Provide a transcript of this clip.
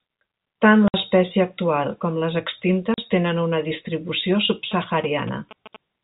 Tant l'espècie actual com les extintes tenen una distribució subsahariana.